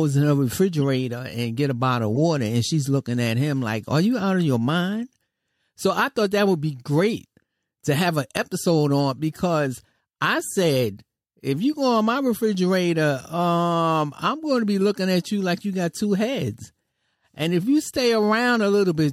in her refrigerator and get a bottle of water, and she's looking at him like, "Are you out of your mind?" So I thought that would be great to have an episode on because I said if you go on my refrigerator, um, I'm going to be looking at you like you got two heads. And if you stay around a little bit